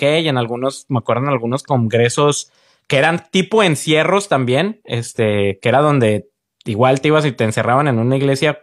qué. Y en algunos, me acuerdo en algunos congresos que eran tipo encierros también, este, que era donde igual te ibas y te encerraban en una iglesia